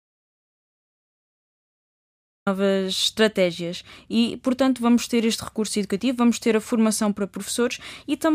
novas estratégias. E, portanto, vamos ter este recurso educativo, vamos ter a formação para professores e